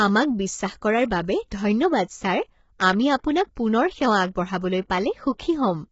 আমাক বিশ্বাস কৰাৰ বাবে ধন্যবাদ ছাৰ। আমি আপোনাক পুনৰ সেৱা আগবঢ়াবলৈ পালে সুখী হ'ম।